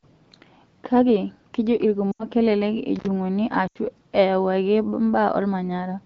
Kake, kejo ilkumok kelelek ejung'uni aaashu eyau ake mbaa olmanyara.